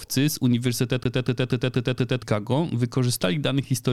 z Uniwersytetu Chicago wykorzystali dane historyczne